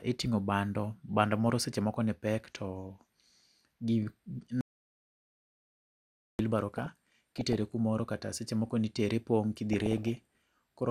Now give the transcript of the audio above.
e ting'o bando , bando moro seche moko ne pek to wheelbarow kaa kitere kumoro kata smaoro nitere e pong' kidhi rege. Koro